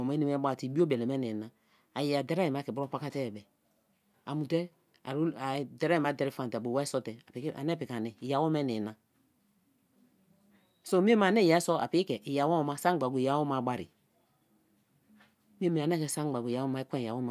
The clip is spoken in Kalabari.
ma ene me baate i biobele me na ina a i daai ma ke iboro paka te-me a mu te i-olu a dear ma deri fama te be be a bo wari so te, aworni nai na. So ma me ani yeri so i awoma isaku mangba i awoma ba eyi, ma me ani saki mangba lawoma ba eyi, ma me ani sak gba a ke ekwen i awoma